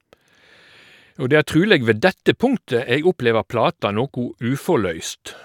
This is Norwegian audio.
Og det er truleg ved dette punktet eg opplever plata noko uforløyst.